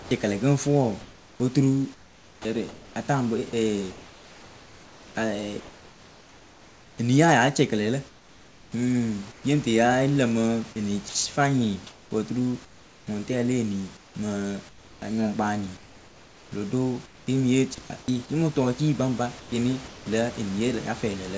cɛkɛlɛ kɨ ŋ fɨ wɔɔ oturu ɛrɛ ataŋpɨwe ɛɛ, aɛɛ eniye ya yáa cɛkɛlɛ lǝ, ŋŋ, yɨŋ tɨ yaǝ lǝmɨ eni fanyɩ kɨ oturu ŋʊŋtɛɛ le enii mɨ anyɔŋkpaanii. Wɨ lo ɖo ye mɨ yee etikpatɩɩ nɨ mɨ tɔ ecii baŋba kini lǝ̌ eniye nya fɛɛ yɨ lǝ lǝ